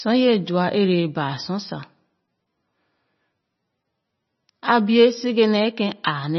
sor ye zua erè baa sor sa abie se-ghe nee kèn aa me